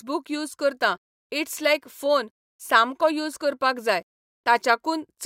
Facebook use करतां it's like phone सामको use करपाक जाय ताच्याकून